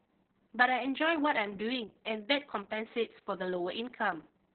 but I enjoy what I'm doing and that compensates for the lower income